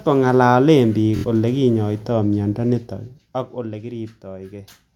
ko ng'alale piik ole kinyoitoi miondo nitok ak ole kiripekei